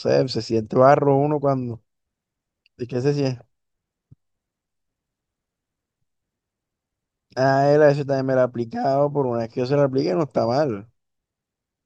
sé, se siente barro uno cuando. ¿Y qué se siente? Ah, él a eso también me lo ha aplicado, por una vez que yo se lo aplique no está mal.